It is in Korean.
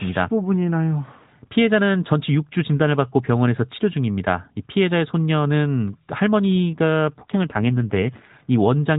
15분이나요. 피해자는 전치 6주 진단을 받고 병원에서 치료 중입니다. 이 피해자의 손녀는 할머니가 폭행을 당했는데 이 원장이